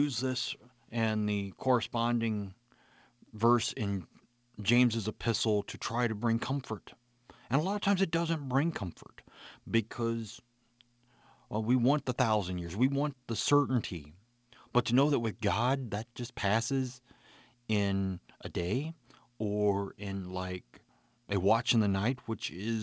use this and the corresponding verse in James's epistle to try to bring comfort. And a lot of times it doesn't bring comfort because well, we want the thousand years, we want the certainty. But to know that with God, that just passes in a day or in like a watch in the night, which is